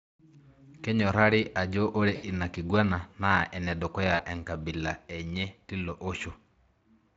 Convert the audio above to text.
Kenyorari ajo ore ina kigwana na enedukuya enkabila enye tilo osho.